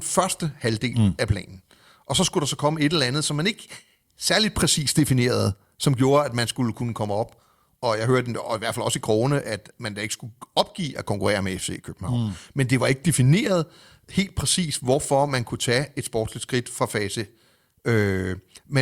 første halvdel mm. af planen. Og så skulle der så komme et eller andet, som man ikke særligt præcist definerede, som gjorde, at man skulle kunne komme op. Og jeg hørte, og i hvert fald også i krone, at man da ikke skulle opgive at konkurrere med FC København. Mm. Men det var ikke defineret helt præcis, hvorfor man kunne tage et sportsligt skridt fra fase øh, men